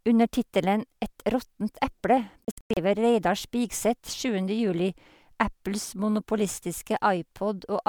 Under tittelen "Et råttent eple" beskriver Reidar Spigseth 7. juli Apples monopolistiske iPod- og